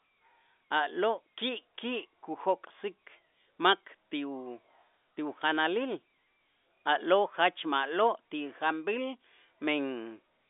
a'lo' ki' ki' kujok'sik mak ti u ti ujanalil a'lo' jach ma'lo' ti janb'äl men